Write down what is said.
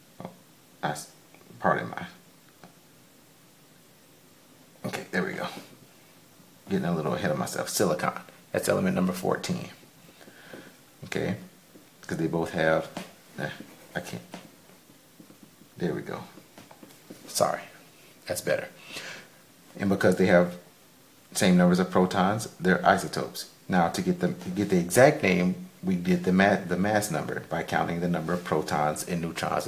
Oh, that's pardon my. Okay, there we go. Getting a little ahead of myself. Silicon. That's element number 14. Okay? Because they both have. Eh, I can't. There we go. Sorry. That's better. And because they have same numbers of protons, they're isotopes. Now, to get them to get the exact name we did the, ma the mass number by counting the number of protons and neutrons